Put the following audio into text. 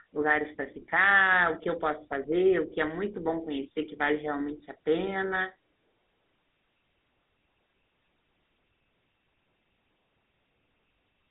lugares para ficar, o que eu posso fazer, o que é muito bom conhecer, que vale realmente a pena.